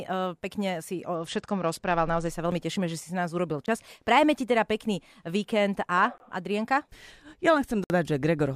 uh, pekne si o všetkom rozprával, naozaj sa veľmi tešíme, že si z nás urobil čas. Prajeme ti teda pekný víkend a Adrienka? Ja len chcem dodať, že Gregor